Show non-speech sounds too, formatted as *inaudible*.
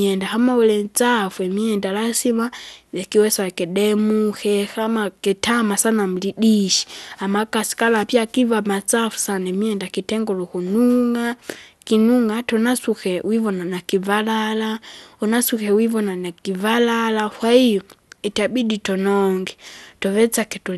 imwenda kama ulinsafu imwenda lasima, likiwesa kidemuke kama kitama sana mulidishi *noise* amakasi gala pyakiva masafu sana imwenda kitengule ukunung'a. Kinung'a hata unasuke wivona nakivalala, unasuke vivona nikivalala, kwahiyo itabidi tunonge, tuvitsake